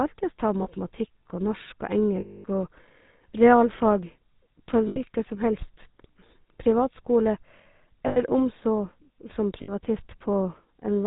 alltids ta matematikk og norsk og engelsk og realfag på en hvilken som helst privatskole, eller om så som privatist på en